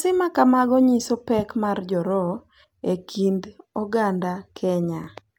makamago nyiso pek mar rojho e kind oganda Kenya.